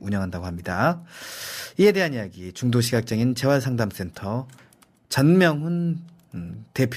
운영한다고 합니다. 이에 대한 이야기 중도시각장애인 재활상담센터 전명훈 음, 대표와